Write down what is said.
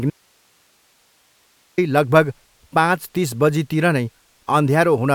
लाग्ने लगभग पाँच तिस बजीतिर नै अँध्यारो